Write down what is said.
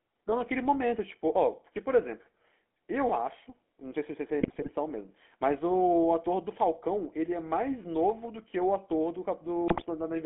não, naquele momento, tipo, ó, porque, por exemplo, eu acho, não sei se, se, se- se eles são mesmo, mas o ator do Falcão, ele é mais novo do que o ator do, Cap- do Soldado